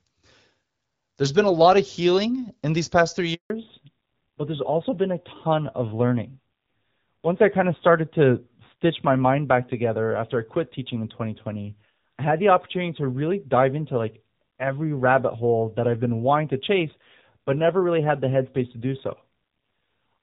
There's been a lot of healing in these past three years, but there's also been a ton of learning. Once I kind of started to stitch my mind back together after I quit teaching in 2020, I had the opportunity to really dive into like every rabbit hole that I've been wanting to chase, but never really had the headspace to do so.